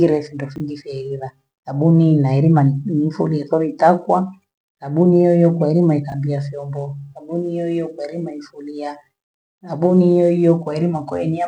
ndo shinje sheyila, sabuni mailimani niisoli yaikoli itakwa, sabuni hiyohiyo kwaeli mwainambia syombo, sabuni hiyohiyo kwaeli naifulia, sabuni hiyohiyo kwaeli makoe